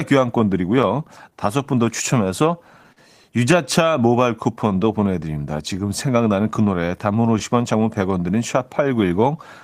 교환권 드리고요. 다섯 분 더 추첨해서 유자차 모바일 쿠폰도 보내드립니다. 지금 생각나는 그 노래 단문 50원 장문 100원 드린 샵8910